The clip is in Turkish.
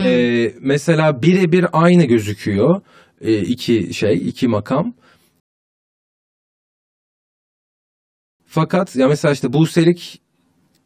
Ee, mesela birebir aynı gözüküyor ee, iki şey iki makam. Fakat ya mesela işte Buselik